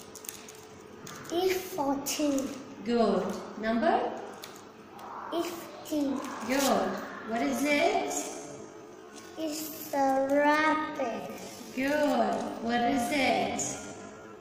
It's 14. Good. Number? It's 15. Good. What is it? It's the rabbit. Good. What is it? It's